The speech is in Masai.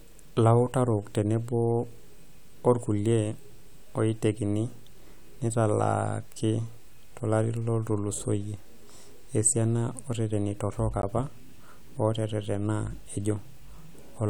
Lautarok tenebo olkulia oitekini neitalaaki tolari otulusoyia esiana ooreteni torok apa ooteretena, ejoo